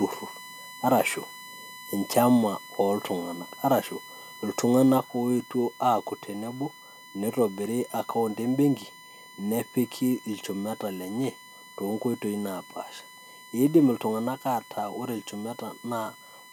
olturrur. Arashu enchama oltung'anak. Arashu, iltung'anak oetuo aaku tenebo, nitobiri account ebenki, nepiki ilchumeta lenye, tonkoitoi napaasha. Idim iltung'anak ataa Ore ilchumeta naa,